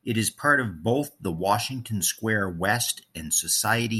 It is part of both the Washington Square West and Society